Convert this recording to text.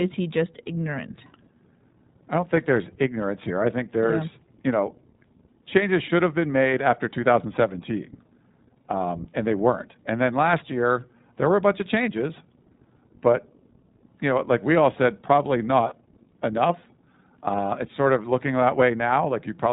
is he just ignorant?" I don't think there's ignorance here. I think there's yeah. you know changes should have been made after 2017, um, and they weren't. And then last year there were a bunch of changes, but you know, like we all said, probably not enough uh, it's sort of looking that way now, like you probably